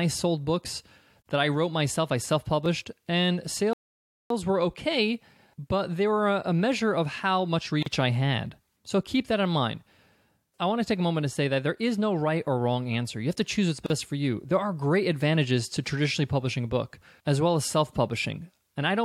sold books that I wrote myself, I self published, and sales were okay, but they were a measure of how much reach I had. So keep that in mind. I want to take a moment to say that there is no right or wrong answer. You have to choose what's best for you. There are great advantages to traditionally publishing a book, as well as self publishing, and I don't